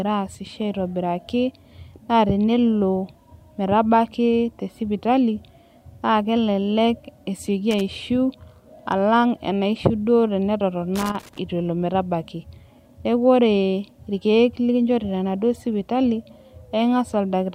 aasisho aitobiraki naa tenelo metabaki te sipitali na kelelek esioki aishiu alang enaishiu duo tenetotona itu elo metabaki neeku ore irkeek likinchori tenaduo sipitali naa eking'as oldakitari